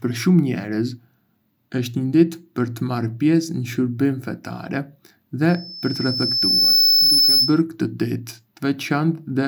Për shumë njerëz, është një ditë për të marrë pjesë në shërbime fetare dhe për të reflektuar, duke e bërë këtë ditë të veçantë dhe